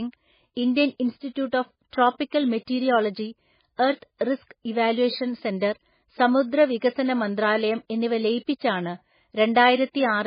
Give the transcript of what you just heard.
Indian institute of tropical meteorology, earth risk evaluation centre, സമുദ്ര വികസന മന്ത്രാലയം എന്നിവ ലയിപ്പിച്ചാണ് രണ്ടായിരത്തിആറില്‍